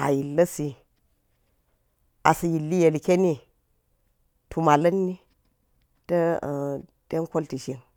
a yillasi asa yilli yilkeni tumalanni ta̱ ten kolti shin,